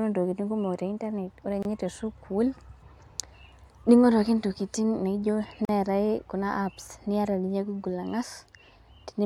ntokitin kumok te internet ore ninye te sukuul ninteru ake ntokitin te internet Kuna apps niata niya google ang'as.